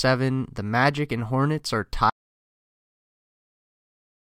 seven. The Magic and Hornets are tied spot